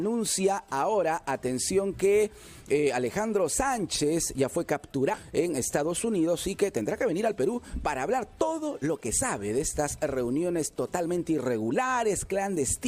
anuncia ahora, atención, que eh, Alejandro Sánchez ya fue capturado en Estados Unidos y que tendrá que venir al Perú para hablar todo lo que sabe de estas reuniones totalmente irregulares clandestinas